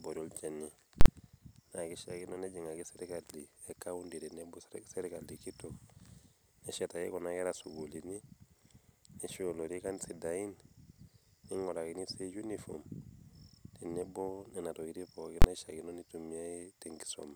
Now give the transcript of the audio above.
olchani. Naa keishaakino nejing'aki serkali e kauti o serkali kitok pee eshetaiki Kuna kera isukulini, neisho ilorikan sidain, neing'orakini sii uniform tenebo Nena tokitin pooki naishaakino neisomie te enkisuma.